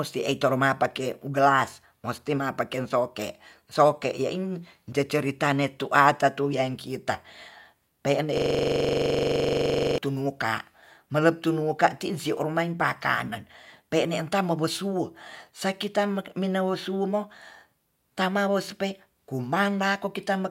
musti etoro mapake gelas musti mapaken soke, soke ye'in ceceritane tu atatu wi'en kita pe'en de'en meleptu woka. meleptun woka ti'in si romain pakanen pe'ne ta mobo suu' sakita minewesu mo tamawos pe kuma dako kita